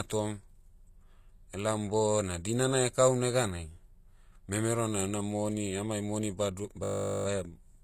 ahatom, elaom bona dinana ekaum neganai, memerona una moni amai moni badu- baia-